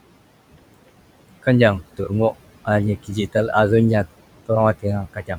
kajaŋ turŋo aa irnu jaa kijii tal aa suŋ n̰at torŋoo tiŋ an kajaŋ